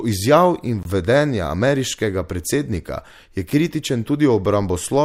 izjav in vedenja ameriškega predsednika je kritičen tudi obramboslovec